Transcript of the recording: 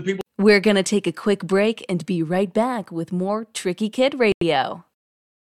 people. We're going to take a quick break and be right back with more Tricky Kid Radio.